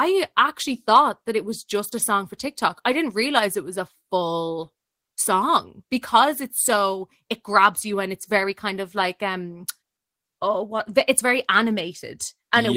I actually thought that it was just a song for TikTok. I didn't realize it was a full song because it's so it grabs you and it's very kind of like um oh what it's very animated and it